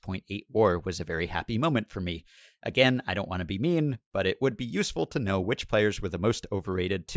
war was a very happy moment for me. Again, I don't want to be mean, but it would be useful to know which players were the most overrated